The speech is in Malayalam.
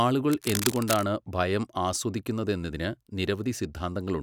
ആളുകൾ എന്തുകൊണ്ടാണ് ഭയം ആസ്വദിക്കുന്നതെന്നതിന് നിരവധി സിദ്ധാന്തങ്ങളുണ്ട്.